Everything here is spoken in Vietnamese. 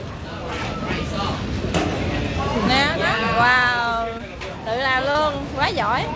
nè đó wow tự làm luôn quá giỏi